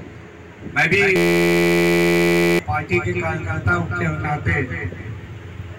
मैं भी पार्टी के कार्यकर्ता के नाते